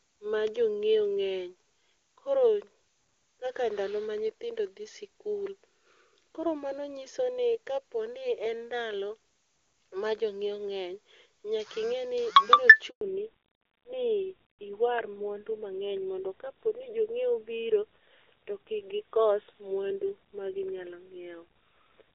ma jong'iewo ng'eny. Koro kaka ndalo ma nyithindo dhi sikul , koro mano nyiso ni kapo ni en ndalo ma jong'iewo ng'eny, nyaki ng'e ni biro chuni ni iwar mwandu mang'eny mondo kapo ni jong'iew obiro to kik gikos mwandu ma ginyalo nyiewo.